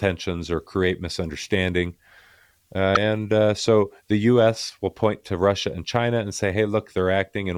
tensions or create misunderstanding. Uh, and uh, so the U.S. will point to Russia and China and say, "Hey, look, they're acting in